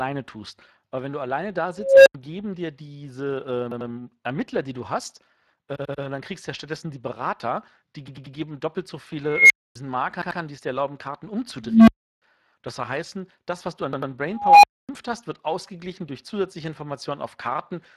alleine tust. Aber wenn du alleine da dann geben dir diese ähm, Ermittler, die du hast, äh, dann kriegst du ja stattdessen die Berater, die geben doppelt so viele diesen Markern, die es dir erlauben, Karten umzudrehen. Das soll heißen, das, was du an Brainpower fünft hast, wird ausgeglichen durch zusätzliche Informationen auf Karten,